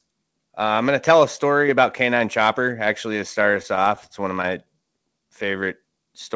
Uh, I'm going to tell a story about Canine Chopper actually to start us off. It's one of my favorite